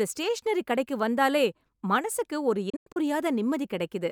ஸ்டேஷனரிக் கடைக்கு வந்தாலே மனசுக்கு ஒரு இனம் புரியாத நிம்மதி கிடைக்குது.